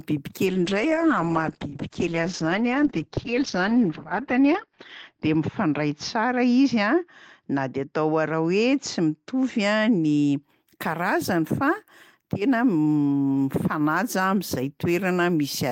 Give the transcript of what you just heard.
bibikely ndray a amin'ny maha-bibikely azy zany a de kely zany ny vatany a de mifandray tsara izy a na de atao ara hoe tsy mitovy a ny karazany fa tena mifanaja amin'izay toerana misy